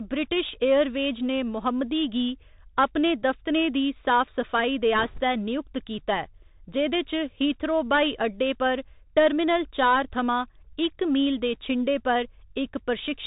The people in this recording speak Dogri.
ब्रिटिश एयरवेज ने मोहम्मदी गी अपने दफ्तरें दी साफ सफाई दे आस्तै नयुक्त कीता ऐ, जेह्‌‌‌दे च हीथ्रो ब्हाई अड्डे पर टर्मिनल चार थमां इक मील दे छिंडे पर इक प्रशिक्षण